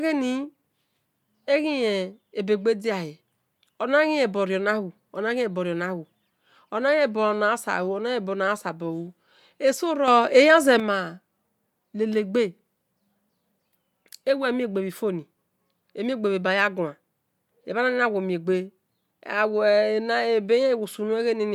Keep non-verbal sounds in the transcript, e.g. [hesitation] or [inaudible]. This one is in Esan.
egheni eghi lebegbe diahe ona ghi lebor rio nahu ona ghi len bor rio na bu ona ghi lebona yan salu ona ghi lebor na yan salu eso ro eyan rema lele gbe ewel emie gbe bhi phone [hesitation] ebha ena wo mie gbe awe ebeyan wo sunu egbeni